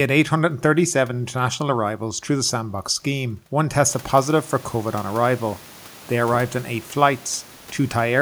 had 837 international arrivals through the Sandbox scheme. One tested positive for COVID on arrival. They arrived on eight flights two Thai